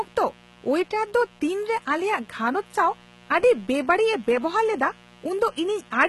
ᱚᱠᱛᱚ ᱳᱭᱮᱴᱟᱨ ᱫᱚ ᱛᱤᱱᱨᱮ ᱟᱞᱮᱭᱟᱜ ᱜᱷᱟᱨᱚᱸᱡᱽ ᱥᱟᱶ ᱟᱹᱰᱤ ᱵᱮᱵᱟᱹᱲᱤᱡᱼᱮ ᱵᱮᱵᱚᱦᱟᱨ ᱞᱮᱫᱟ ᱩᱱᱫᱚ ᱤᱧᱤᱧ